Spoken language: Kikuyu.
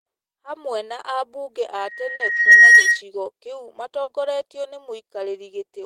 hamwe na ambunge a tene kuuma gĩcigo kĩu matongoretio nĩ mũikarĩri gĩtĩ